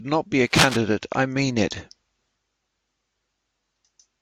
not be a candidate, I mean it!